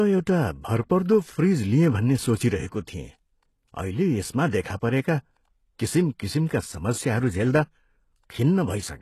एउटा भरपर्दो फ्रिजको लिएँ भन्ने सोचिरहेको थिएँ। अहिले यसमा देखा परेका किसिम किसिमका समस्याहरू झेल्दा खिन्न भइसकेँ।